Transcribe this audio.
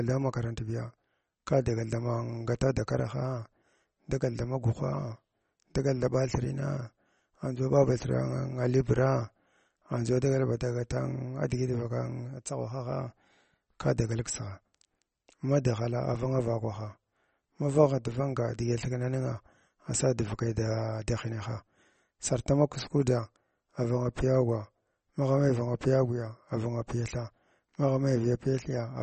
da makarant biya ka dagal da na ng gala dakaraha dagal dama guha dagal da bathirina andʒu aɓaba thira aliprag andʒu adagal ba dagata digit vaka an dʒaghwahagha ka dagal kskigha a clighala avanaa vakwaha ma vanghit vanga digi athikna ninga asadvakai da a hineha sarta makis kuuda avanga piyagwa magh wai vanga piyagwu ya avanga piya thas magh mai viiya piyathiyag